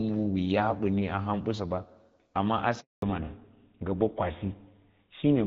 ways ɓa nii aham bə səba amma a sengya mans nga ba kwasi shime